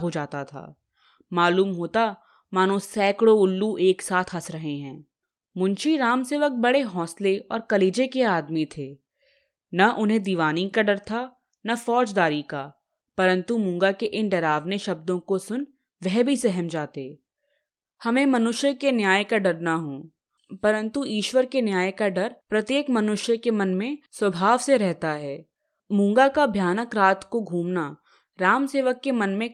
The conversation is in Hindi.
हो जाता था मालूम होता मानो सैकड़ों उल्लू एक साथ हंस रहे हैं मुंशी राम सेवक बड़े हौसले और कलेजे के आदमी थे न उन्हें दीवानी का डर था न फौजदारी का परंतु मूंगा के इन डरावने शब्दों को सुन वह भी सहम जाते हमें मनुष्य के न्याय का डर ना हो परंतु ईश्वर के न्याय का डर प्रत्येक मनुष्य के मन में स्वभाव से रहता है मूंगा का भयानक रात को घूमना राम सेवक के मन में